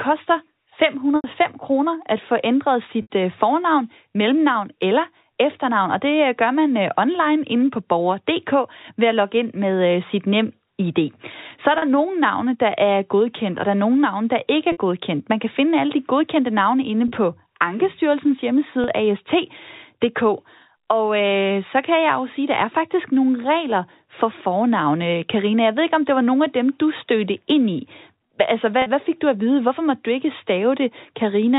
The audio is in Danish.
koster 505 kroner at få ændret sit øh, fornavn, mellemnavn eller efternavn. Og det øh, gør man øh, online inde på borger.dk ved at logge ind med sit nem ID. Så er der nogle navne, der er godkendt, og der er nogle navne, der ikke er godkendt. Man kan finde alle de godkendte navne inde på Ankestyrelsens hjemmeside ast.dk. Og øh, så kan jeg jo sige, at der er faktisk nogle regler for fornavne, Karina. Jeg ved ikke, om det var nogle af dem, du stødte ind i, altså, hvad, hvad fik du at vide? Hvorfor måtte du ikke stave det, Karina